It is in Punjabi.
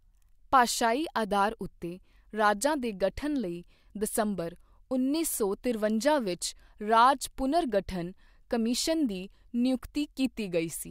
ਭਾਸ਼ਾਈ ਅਧਾਰ ਉੱਤੇ ਰਾਜਾਂ ਦੇ ਗਠਨ ਲਈ ਦਸੰਬਰ ਉੱਨੀ ਸੌ ਤਿਰਵੰਜਾ ਵਿੱਚ ਰਾਜ ਪੁਨਰਗਠਨ ਕਮਿਸ਼ਨ ਦੀ ਨਿਯੁਕਤੀ ਕੀਤੀ ਗਈ ਸੀ।